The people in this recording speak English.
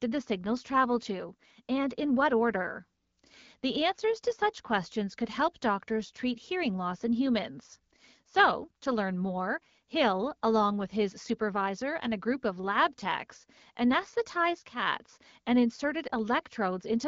did the signals travel to, and in what order? The answers to such questions could help doctors treat hearing loss in humans. So, to learn more, Hill, along with his supervisor and a group of lab techs, anesthetized cats and inserted electrodes into